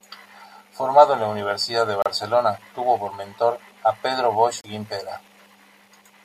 Formado en la Universidad de Barcelona, tuvo por mentor a Pedro Bosch Gimpera.